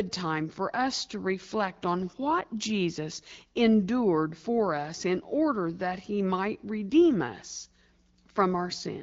time for us to reflect on what Jesus endured for us in order that he might redeem us from our sins.